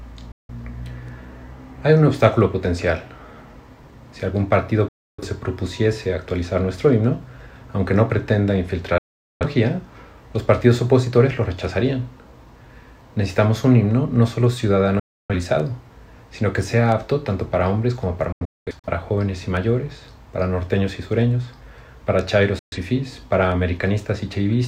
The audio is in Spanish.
Hay un obstáculo potencial, si algún partido se propusiese actualizar nuestro himno, aunque no pretenda infiltrar ideología, los partidos opositores lo rechazarían. Necesitamos un himno no solo ciudadano actualizado, sino que sea apto tanto para hombres como para mujeres, para jóvenes y mayores, para norteños y sureños, para chairos fifís, para americanistas y cheivistas,